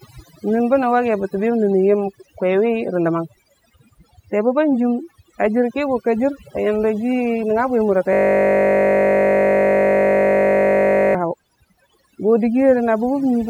nən bənən ake bətəbiyəm nən nəyəm kwewi nən ləmmang, tɨbə babbjiyəm a jir ki, gu ka jir a yəmbə jii nəngnga bwi a mura hau, gu a digiyere na bən wum nyui,